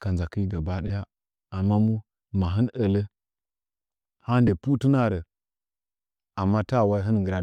ka nza kɨnyi gaba daya amma mu mahin ɚlɚ ha nde puu tɨna rɚ amma wai ta hin mɨ nggradɨ